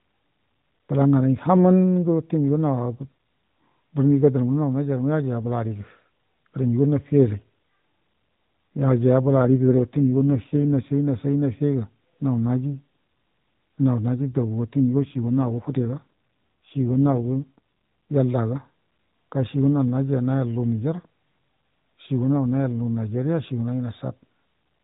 bəla nganai hamanu ngə wute migau nawa birni ga dərango hawna jayalma yajaiya bəlarigə gəre nigau nakai yalai yajaiya bəlarigə re wute wigau nafiyi nafeyi nafiyiga nau naji nau naji dabuga wute migan shigo naugə fudega shigə naugə yallaga ga shigo nal najai nayel inu niger shigo nau nayel inu nigeria shigo najina chad